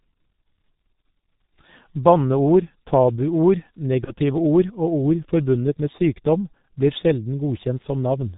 Banneord, tabuord, negative ord og ord forbundet med sykdom blir sjelden godkjent som navn.